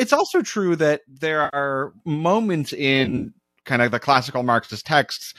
it's also true that there are moments in kind of the classical Marxist texts